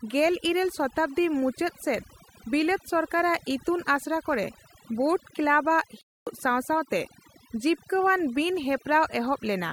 ᱜᱮᱞᱤᱨᱟᱹᱞ ᱥᱚᱛᱟᱵᱫᱤ ᱢᱩᱪᱟᱹᱫ ᱥᱮᱫ ᱵᱤᱞᱟᱹᱛ ᱥᱚᱨᱠᱟᱨᱟᱜ ᱤᱛᱩᱱ ᱟᱥᱲᱟ ᱠᱚᱨᱮ 'ᱵᱳᱰ ᱠᱮᱞᱟᱵᱽ'ᱼᱟᱜ ᱦᱤᱡᱩᱜ ᱥᱟᱣ ᱥᱟᱣᱛᱮ ᱡᱤᱯᱠᱟᱣᱟᱱ ᱵᱤᱱ ᱦᱮᱯᱨᱟᱣ ᱮᱦᱚᱵ ᱞᱮᱱᱟ